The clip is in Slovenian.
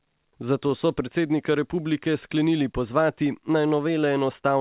Zato so predsednika republike sklenili pozvati, naj novele enostavno